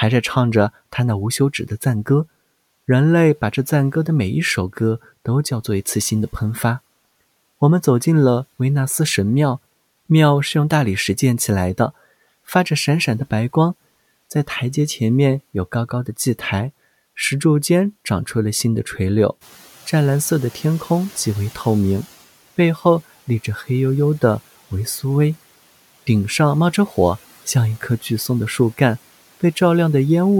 在唱着他那无休止的赞歌。人类把这赞歌的每一首歌都叫做一次新的喷发。我们走进了维纳斯神庙，庙是用大理石建起来的，发着闪闪的白光。在台阶前面有高高的祭台，石柱间长出了新的垂柳。湛蓝色的天空极为透明，背后立着黑黝黝的维苏威，顶上冒着火。像一棵巨松的树干，被照亮的烟